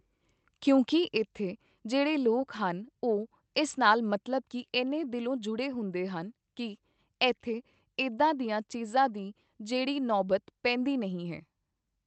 ਕਿਉਂਕਿ ਇੱਥੇ ਜਿਹੜੇ ਲੋਕ ਹਨ ਉਹ ਇਸ ਨਾਲ ਮਤਲਬ ਕਿ ਐਨੇ ਦਿਲੋਂ ਜੁੜੇ ਹੁੰਦੇ ਹਨ ਕਿ ਇੱਥੇ ਇੱਦਾਂ ਦੀਆਂ ਚੀਜ਼ਾਂ ਦੀ ਜਿਹੜੀ ਨੌਬਤ ਪੈਂਦੀ ਨਹੀਂ ਹੈ